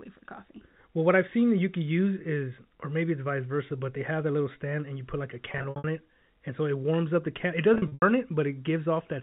for coffee. Well, what I've seen that you could use is, or maybe it's vice versa, but they have that little stand and you put like a candle on it, and so it warms up the candle. It doesn't burn it, but it gives off that